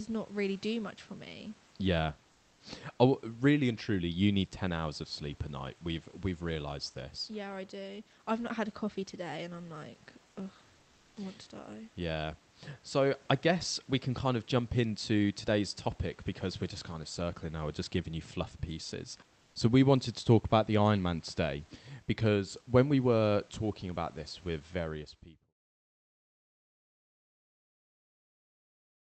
not really do much for me. Yeah. Oh, really and truly, you need ten hours of sleep a night. We've we've realised this. Yeah, I do. I've not had a coffee today, and I'm like, ugh, I want to die. Yeah. So I guess we can kind of jump into today's topic because we're just kind of circling now. We're just giving you fluff pieces. So we wanted to talk about the Iron Man today because when we were talking about this with various people, you know, over the last few months, we've realized it definitely is